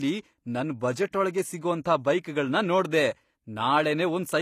ನನ್ ಬಜೆಟ್ಟೊಳ್ಗೇ ಸಿಗೋಂಥ ಬೈಕ್ಗಳ್ನ ನೋಡ್ದೆ, ನಾಳೆನೇ ಒಂದ್